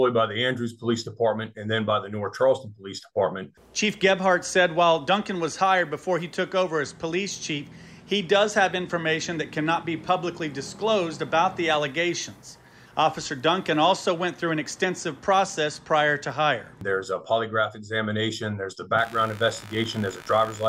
by the Andrews Police Department and then by the North Charleston Police Department. Chief Gebhardt said while Duncan was hired before he took over as police chief, he does have information that cannot be publicly disclosed about the allegations. Officer Duncan also went through an extensive process prior to hire. There's a polygraph examination, there's the background investigation, there's a driver's